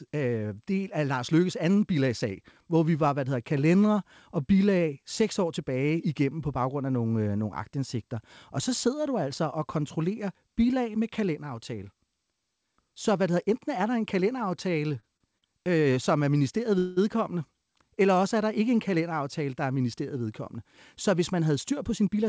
øh, del af Lars Lykkes anden bilagssag, hvor vi var, hvad det hedder, kalendere og bilag seks år tilbage igennem på baggrund af nogle, øh, nogle agtindsigter. Og så sidder du altså og kontrollerer bilag med kalenderaftale. Så hvad det hedder, enten er der en kalenderaftale, øh, som er ministeriet vedkommende, eller også er der ikke en kalenderaftale, der er ministeriet vedkommende. Så hvis man havde styr på sin